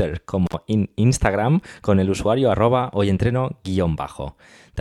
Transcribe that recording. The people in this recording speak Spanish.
como en Instagram con el usuario arroba hoyentreno-bajo.